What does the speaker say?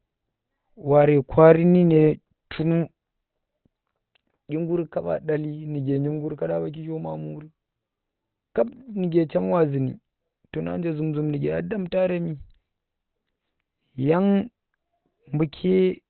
waare kwari nu dyine dyegur kaaba dattli nuke kada baaki sho ma muuri kap nake chem wa zundi tuna nje zum- zum nuke a damtaremi yang mbuke